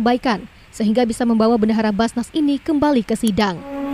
perbaikan sehingga bisa membawa bendahara Basnas ini kembali ke sidang.